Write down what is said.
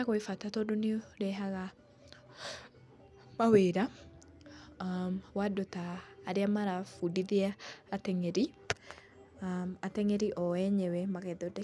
gwi bata tondũ nĩ kũrehaga mawĩra ma andũ ta arĩa marabundithia ateng'eri. Ateng'eri o enyewe magethondekera